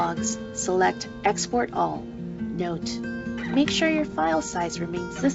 logs, select Export All. Note, make sure your file size remains the